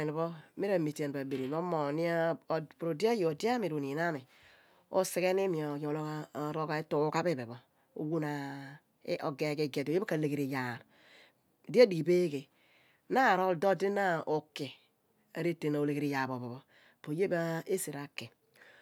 pho nu ra mitiam bo abirini pho aburude ayoor ode ami ro niin ami usighe inii ologh iitugha ogeh ghi igeh di oye pho ka legheri yaar idi edighi beeghe na arol dol di na uki reten olegheriyaar pho pho pho po oye pho esi ra ki